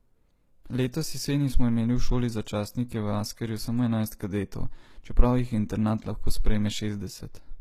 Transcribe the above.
Letos jeseni smo imeli v šoli za častnike v Askerju samo enajst kadetov, čeprav jih internat lahko sprejme šestdeset.